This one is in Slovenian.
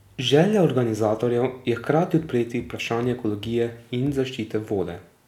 Želja organizatorjev je hkrati odpreti vprašanje ekologije in zaščite vode.